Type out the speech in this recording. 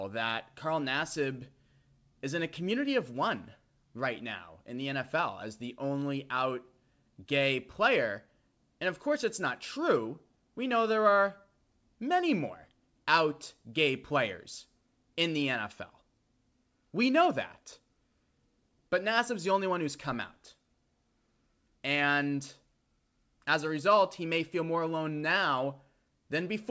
that Carl Nassib is in a community of one right now in the NFL as the only out gay player. And of course, it's not true. We know there are many more out gay players in the NFL. We know that. But Nassib's the only one who's come out. And as a result, he may feel more alone now than before